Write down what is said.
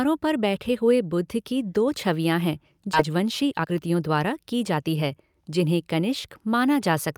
पर बैठे हुए बुद्ध की दो छवियाँ हैं राजवंशी आकृतियों द्वारा की जाती है, जिन्हें कनिष्क माना जा